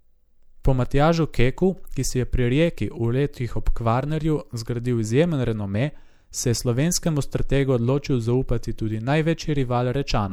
Po Matjažu Keku, ki si je pri Rijeki v letih ob Kvarnerju zgradil izjemen renome, se je slovenskemu strategu odločil zaupati tudi največji rival Rečanov.